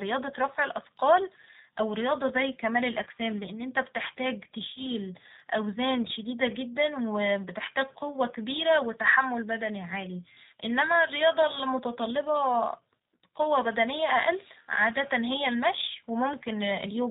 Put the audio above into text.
رياضة رفع الأثقال أو رياضة زي كمال الأجسام لإن إنت بتحتاج تشيل أوزان شديدة جدا وبتحتاج قوة كبيرة وتحمل بدني عالي ، إنما الرياضة المتطلبة قوة بدنية أقل عادة هي المشي وممكن اليوجا